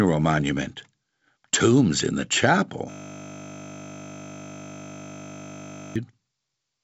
monument. Tombs in the chapel?